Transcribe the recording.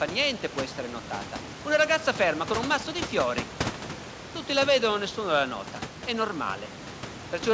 niente può essere notata. Una ragazza ferma con un mazzo di fiori. Tutti la vedono, nessuno la nota. È normale. Perciò